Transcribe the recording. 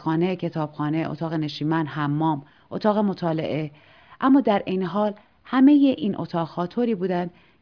کتابخانه، اتاق نشیمن، حمام، اتاق مطالعه اما در این حال همه این اتاقها طوری بودند